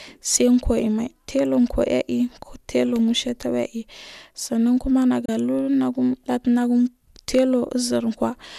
sai kwai mai telor kwai aiy telor musha tawimai sannan kuma nega luar inagum telor uzir kwata,